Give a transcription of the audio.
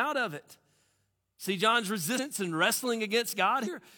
out of it. See John's resistance and wrestling against God here?